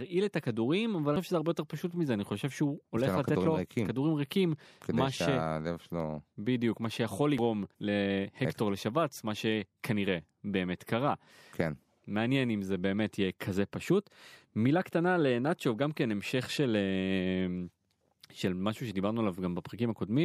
את הכדורים אבל חושב שזה הרבה יותר פשוט מזה אני חושב שהוא הולך לתת כדורים לו ריקים. כדורים ריקים כדי שהלב ש... שלו בדיוק מה שיכול לגרום להקטור לשבץ מה שכנראה באמת קרה. כן. מעניין אם זה באמת יהיה כזה פשוט. מילה קטנה לנאצ'ו גם כן המשך של אה, של משהו שדיברנו עליו גם בפרקים הקודמים.